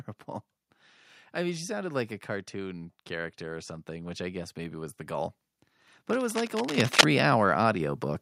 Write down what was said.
terrible. I mean, she sounded like a cartoon character or something, which I guess maybe was the goal. But it was like only a three hour audiobook,